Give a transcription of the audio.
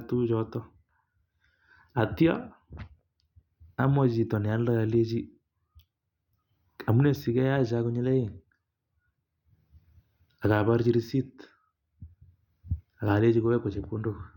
tukuchoto, atyo amwaji chito nealdo aleji amunee sikeyajaa konyilaeng? ak aborji receipt. Ak aleji koyakwo chepkondok.